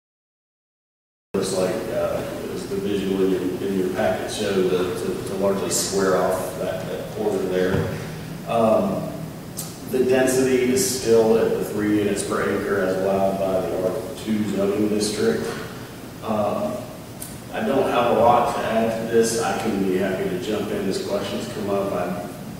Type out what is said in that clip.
largely looks like, uh, as the visual in your, in your packet showed, the, to, to, largely square off that, that corner there. Um, the density is still at the three units per acre as allowed by the R2 zoning district. Um, I don't have a lot to add to this. I can be happy to jump in as questions come up. I,